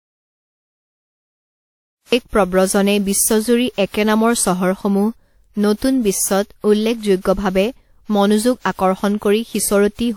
check প্ৰব্ৰজনে বিশ্বজুৰি একেনামৰ চহৰসমূহ নতুন বিশ্বত উল্লেখযোগ্যভাৱে মনোযোগ আকৰ্ষণ কৰি সিঁচৰতি